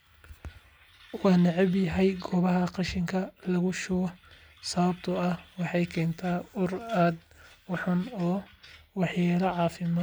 Waannecbahay goobaha qashinka lagu shubo sababtoo ah waxay keenaan ur aad u xun oo waxyeeleeya caafimaadka